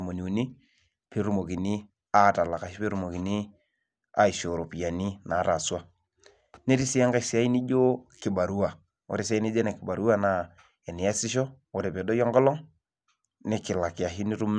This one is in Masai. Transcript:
ntomoni uni peetumokini aatalak ashu peetumokini aishoo ropiyiani naataasawa. Netii sii enijo kibarua. Ore esiai nijo ena kibarua naa eniasisho ore peedoyio enkolong' nikilaki ashu nitum